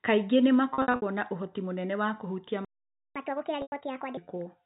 Kaingĩ nĩ makoragwo na ũhoti mũnene wa kũhutia matua gũkĩra riboti ya kwandĩkwo.